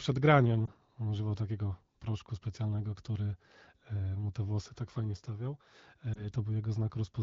przed graniem. On używał takiego proszku specjalnego, który e, mu te włosy tak fajnie stawiał. E, to był jego znak